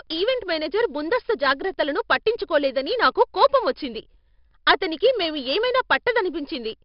Event manager ముందస్తు జాగ్రత్తలను పట్టించుకోలేదని నాకు కోపం వచ్చింది. అతనికి మేము ఏమైనా పట్టదనిపించింది!